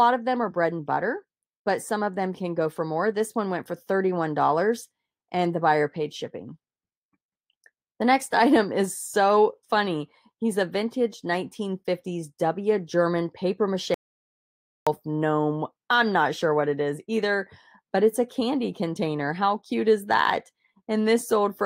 lot of them are bread and butter, but some of them can go for more. This one went for $31 and the buyer paid shipping. The next item is so funny. He's a vintage 1950s W German paper mache elf gnome. I'm not sure what it is either, but it's a candy container. How cute is that? And this sold for